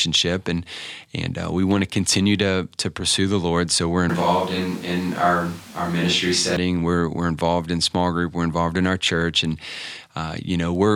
relationship, and and uh, we want to continue to to pursue the Lord. So we're involved in in our our ministry setting. We're we're involved in small group. We're involved in our church, and uh, you know we're